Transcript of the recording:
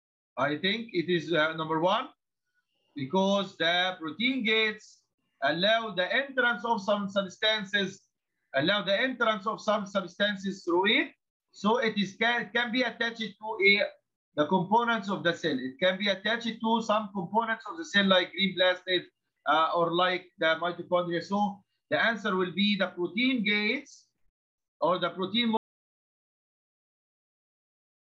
I think it is uh, number one because the protein gates allow the entrance of some substances allow the entrance of some substances through it. So it is can, it can be attached to a, the components of the cell. It can be attached to some components of the cell like green plastid uh, or like the mitochondria. So the answer will be the protein gates or the protein